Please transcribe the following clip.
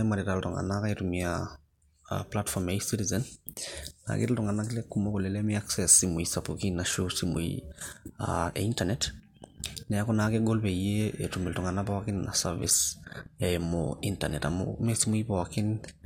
naimarita iltung'anak aitumia platform ya e-citizen, na ketii iltung'anak kumok oleng' limi access isimui sapukin ashu isimui ah e Internet, neeku na kegol peyie etum iltung'anak pookin ina service eimu Internet ,amu me simui pookin